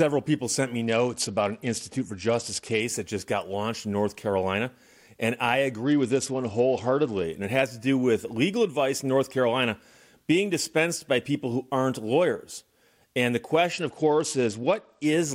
Several people sent me notes about an Institute for Justice case that just got launched in North Carolina. And I agree with this one wholeheartedly. And it has to do with legal advice in North Carolina being dispensed by people who aren't lawyers. And the question, of course, is what is